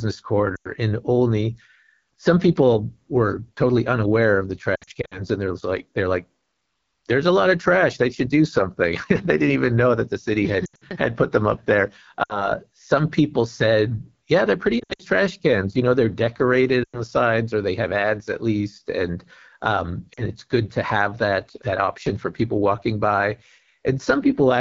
business corridor in Olney. Some people were totally unaware of the trash cans and they're like they're like there's a lot of trash. They should do something. they didn't even know that the city had had put them up there. Uh, some people said yeah, they're pretty nice trash cans. You know, they're decorated the sides, or they have ads at least, and um, and it's good to have that that option for people walking by. And some people